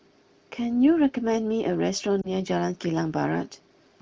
can you recommend me a restaurant near Jalan Kilang Barat